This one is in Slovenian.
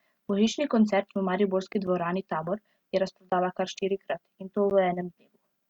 Božični koncert v mariborski dvorani Tabor je razprodala kar štirikrat, in to v enem dnevu.